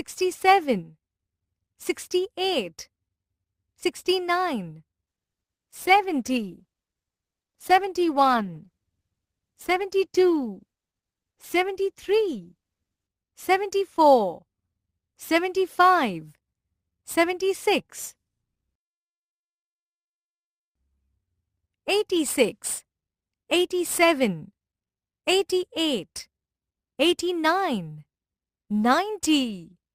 74, 75, 76, 86, 87, 88, 89, 90,